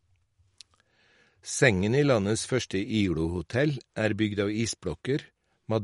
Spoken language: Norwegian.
Sengen i landets første igloo-hotell er bygd av isblokker,